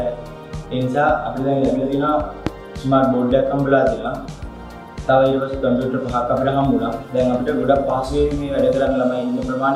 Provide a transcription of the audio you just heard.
බෑ එනිසා අපි ලැබලතින ස්මර්ට් බෝඩ්ඩයක් කම්බලා තිලා තව ඉවස් කම්පියුටර් පහක් අපිට හම්බුණා දැන් අපිට ගොඩක් පහසුවෙන් මේ වැඩ කරන්න ළමයි ඉන්න ප්‍රමාණයත්